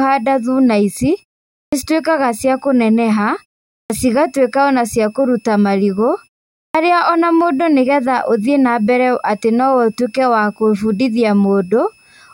kũhanda thuna ici, nĩcituĩkaga cia kũneneha, cigatuĩka ona cia kũruta marigũ, harĩa ona mũndũ nĩgetha ũthiĩ nambere atĩ no ũtuĩke wa kũbundithia mũndũ,